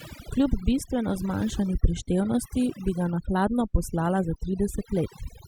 Kljub bistveno zmanjšani prištevnosti bi ga na hladno poslala za trideset let.